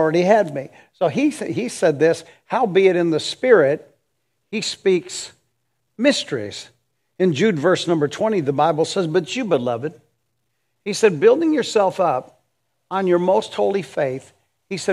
already had me. So he, he said this, howbeit in the spirit, he speaks mysteries. In Jude verse number 20, the Bible says, But you, beloved, he said, building yourself up on your most holy faith, he said,